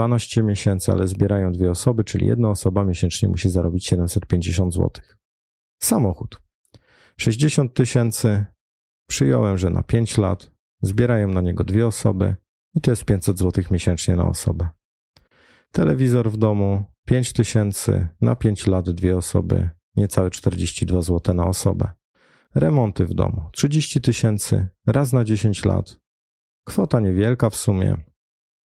12 miesięcy, ale zbierają dwie osoby, czyli jedna osoba miesięcznie musi zarobić 750 zł. Samochód. 60 tysięcy, przyjąłem, że na 5 lat, Zbierają na niego dwie osoby i to jest 500 zł miesięcznie na osobę. Telewizor w domu 5000 na 5 lat dwie osoby, niecałe 42 zł na osobę. Remonty w domu 30 tysięcy raz na 10 lat. Kwota niewielka w sumie.